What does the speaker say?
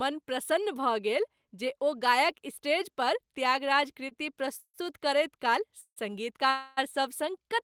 मन प्रसन्न भऽ गेल जे ओ गायक स्टेज पर त्यागराज कृति प्रस्तुत करैत काल सङ्गीतकार सभक संग